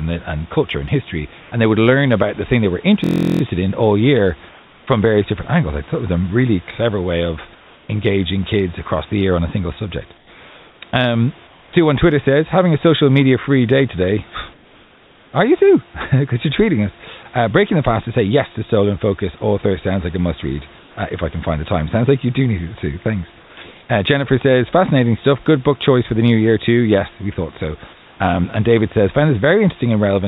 and the, and culture and history, and they would learn about the thing they were interested in all year from various different angles. I thought it was a really clever way of engaging kids across the year on a single subject. Um, Sue on Twitter says, having a social media free day today. Are you Sue? Because you're tweeting us. Uh, breaking the fast to say yes to Stolen Focus, author, sounds like a must read, uh, if I can find the time. Sounds like you do need it, Sue. Thanks. Uh, Jennifer says, fascinating stuff. Good book choice for the new year, too. Yes, we thought so. Um, and David says, found this very interesting and relevant